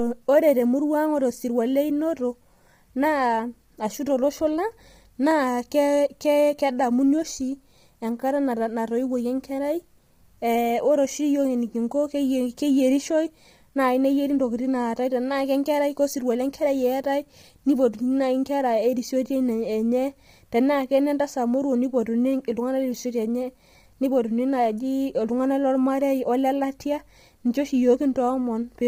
ore temurua ang naa ore osirua le inoto naa kedamuni oshi enkata natauwuaki enkerai , naa keyierishoi neyieri intokitin naa tae tenaa kosirua lenkerai nipotuni inkera erisioti enye, tenaa kene ntasat moruo nipotuni iltung'anak lerisioti enye, nipotuni iltung'anak lormarei welatia niche oshi iyiok kintoomon